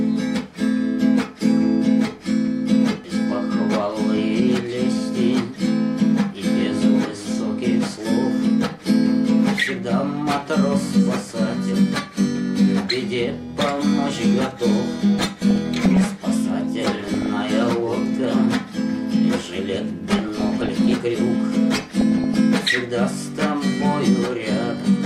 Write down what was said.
Thank you.